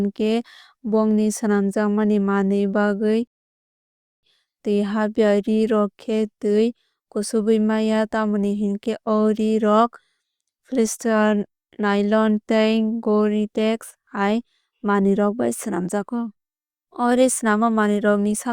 hinkhe bongni swnamjakmani manwui bagwui. Tui hab ya ree rok khe tui kusubwui maya tamoni hinkhe o ree rok polyster nylon tei gore tex hai manwui rok bai swnamjago. O ree swnama manwui rok ni